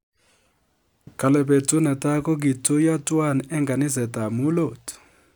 Kale petut netai ko kituiyo twai eng kaniset ap mulot